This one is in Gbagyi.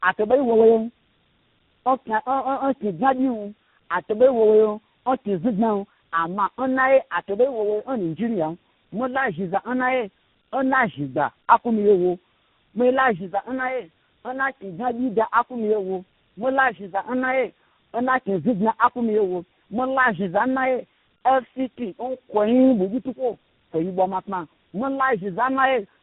a to ɓei wowo yem nkna nknyi gna ɓyiim. a to ɓei wowo yem n knyi znudnam amma a to ɓei wowo yem n nijiriyam, mila zhni za n naiye n na zhigba akwu miye wo. mila zhni za n naiye n na knyigna ɓyii da akwumiye wo. mila zhni za n naiye n na knyi znudna a kwumiye wo. mila zhni za n naiye fct n kwoin ɓugyi tukwo kwoi ɓwa ɓwama pma. mila zhni za n naiye